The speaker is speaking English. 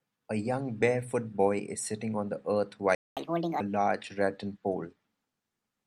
A young barefoot boy is sitting on the earth while holding a large rattan pole.